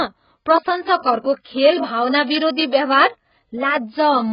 प्रशंसकहरूको खेलभावना विरोधी व्यवहार लाजमर्दो